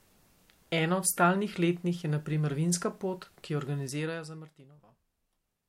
Ena od stalnih letnih je na primer vinska pot, ki jo organizirajo za martinovo.